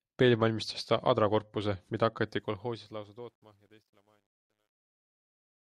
Veel valmistas ta adrakorpuse, mida hakati kolhoosis lausa tootma ja teistele majanditele müüma.